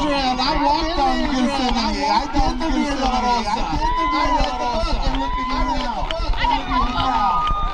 I've been to Israel. I walked on Gethsemane. I did the Via Dolorosa. I read the book, and look at me now.